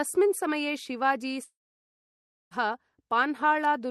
तस्मिन् समये शिवाजी पान्हाळादुर्गे